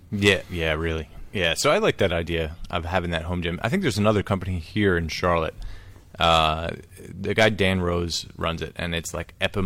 yeah, yeah, really, yeah. So I like that idea of having that home gym. I think there's another company here in Charlotte. Uh, the guy Dan Rose runs it, and it's like